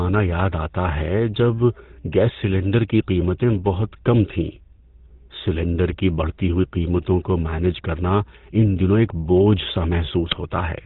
یاد آتا ہے جب گیس سلنڈر کی قیمتیں بہت کم تھیں۔ سلنڈر کی بڑھتی ہوئی قیمتوں کو مینج کرنا ان دنوں ایک بوجھ سا محسوس ہوتا ہے۔